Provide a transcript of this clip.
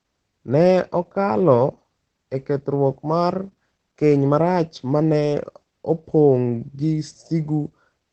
Ne okalo e kethruok mar keny marach ma ne opong’ gi sigu